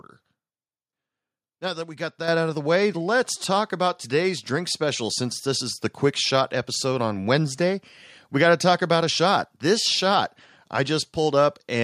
Now that we got that out of the way, let's talk about today's drink special. Since this is the quick shot episode on Wednesday, we got to talk about a shot. This shot I just pulled up,